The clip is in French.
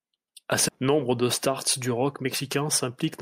À cette période, nombre de starts du rock mexicain s'impliquent